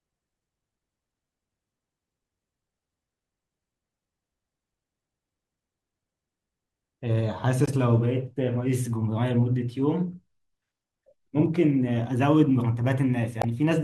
آه، حاسس لو بقيت رئيس جمهوريه لمده يوم ممكن ازود مرتبات الناس يعني في ناس